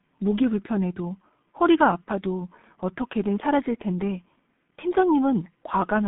목이 불편해도 허리가 아파도 어떻게든 사라질 텐데 팀장님은 과감하게